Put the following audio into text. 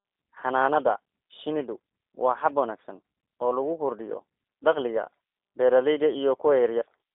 Xannaanada shinnidu waa hab wanaagsan oo lagu kordhiyo dakhliga beeralayda iyo kuwa yaryar.